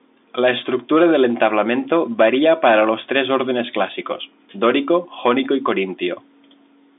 La estructura del entablamento varía para los tres órdenes clásicos: Dórico, Jónico y Corintio.